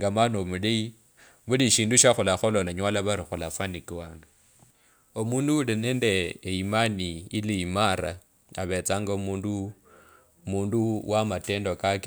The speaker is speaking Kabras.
utungamano amulayi vulieshindu shikhwa lakhola olanyola vari khwalafani kiwanga. Omundu uli nende eyimani ili imara avetsanga omundu munduu wa matendo kake